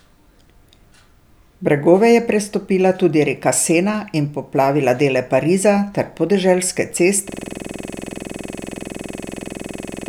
Bregove je prestopila tudi reka Sena in poplavila dele Pariza ter podeželske ceste